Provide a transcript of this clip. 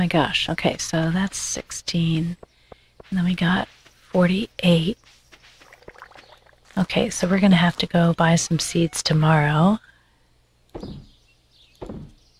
gosh. Okay, so that's 16. And then we got 48. Okay, so we're going to have to go buy some seeds tomorrow.